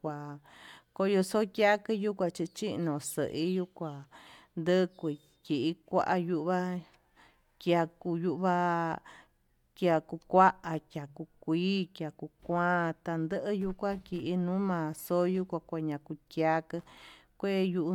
kuá koyoxoyaki kuu kuachichiño, xoi yuu kua ndukui chikua yuu huá yaku yuu va'a yakukuaya kuu kui yaku kuan, tandeyu yuu kua kii numa'a xoyo ña'a kuu makukiaka kue yuu